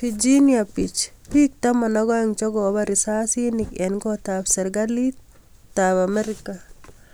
virginia beach biik taman ak aeng chekobar risasinik eng kotab serikali tab amerika